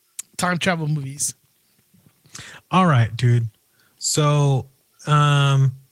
time travel movies? All right, dude. So, um,